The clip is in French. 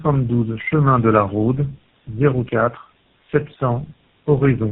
soixante-douze chemin de la Rhôde, zéro quatre, sept cents, Oraison